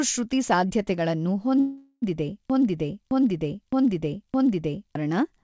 ಶ್ರುತಿ ಸಾಧ್ಯತೆಗಳನ್ನು ಹೊಂದಿದೆ, ಸಾಧಾರಣ